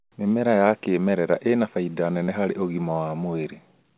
Mĩmera ya kĩmerera ĩna baida nene harĩ ũgima wa mwĩrĩ